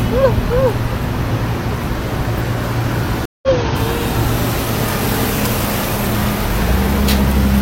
Oh, oh.